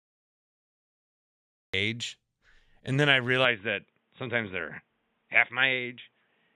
age. And then I realize that sometimes they're half my age